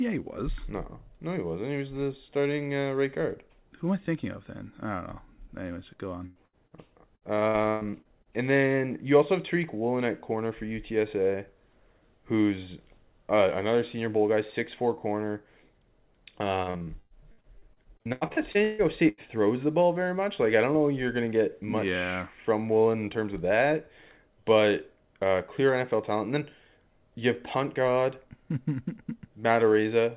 Yeah, he was. No, no, he wasn't. He was the starting uh, right guard. Who am I thinking of then? I don't know. Anyways, go on. Um, and then you also have Tariq Woolen at corner for UTSA, who's uh, another Senior Bowl guy, six four corner. Um, not that San Diego State throws the ball very much. Like I don't know you're gonna get much yeah. from Woolen in terms of that, but uh, clear NFL talent. And then you have punt god Matt Araiza,